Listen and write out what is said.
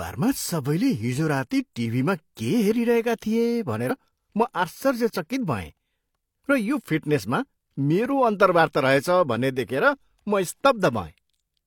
सबैले हिजो राति टिभीमा के हेरिरहेका थिए भनेर म आश्चर्यचकित भएँ र यो फिटनेसमा मेरो अन्तर्वार्ता रहेछ भन्ने देखेर म स्तब्ध भएँ!